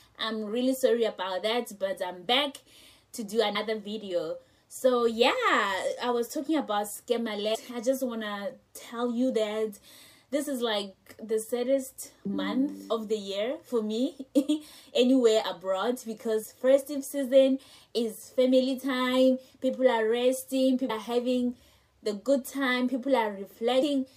i'm really sorry about that but i'm back to do another video so yeah i was talking about skemales i just want to tell you that this is like the saddest month mm. of the year for me anywhere abroad because it's festive season it's family time people are resting people are having the good time people are reflecting